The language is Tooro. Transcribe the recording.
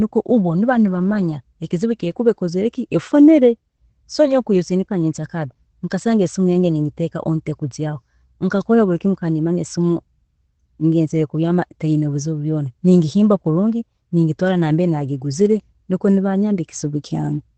habwokuba ibo nibaba nibamanya ekizibu eki ekuba efunire, so nyowe kakuba nzinduka nyenkya kara nkasanga esimu yange nigiteekaho tekujyaaho, nkakora buri kimu nkateekaho esimu baitu nkarola busaho tekukora kintu kyoona, ninsobola kugihimba kulungi ningitwaara nambere nagiguzire nikwe nibanyamba ekizibu kyaayo